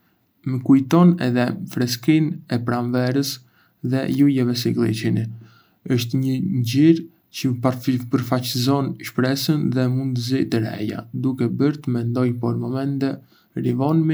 më kujton freskinë e pranverës dhe luleve si glicini. Është një ngjyrë çë përfaçëson shpresën dhe mundësi të reja, duke bërë të mendoj për momente rinovimi